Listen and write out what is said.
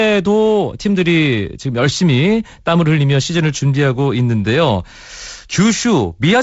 팀들이 지금 열심히 땀을 흘리며 시즌을 준비하고 있는데요. 규슈